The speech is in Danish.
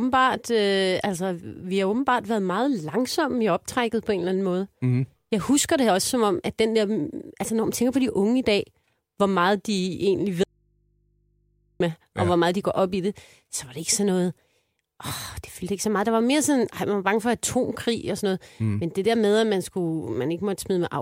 åbenbart... Øh, altså, vi har åbenbart været meget langsomme i optrækket på en eller anden måde. Mm. Jeg husker det også som om, at den der... Altså, når man tænker på de unge i dag, hvor meget de egentlig ved ja. og hvor meget de går op i det, så var det ikke sådan noget... Oh, det fyldte ikke så meget. Der var mere sådan, at man var bange for atomkrig og sådan noget. Mm. Men det der med, at man, skulle, man ikke måtte smide med